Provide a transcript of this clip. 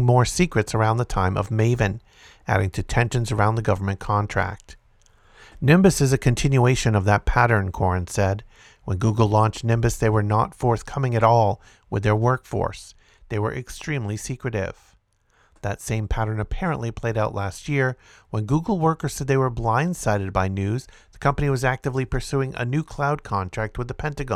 more secrets around the time of Maven, adding to tensions around the government contract. Nimbus is a continuation of that pattern, Koren said. When Google launched Nimbus, they were not forthcoming at all with their workforce. They were extremely secretive. That same pattern apparently played out last year when Google workers said they were blindsided by news the company was actively pursuing a new cloud contract with the Pentagon,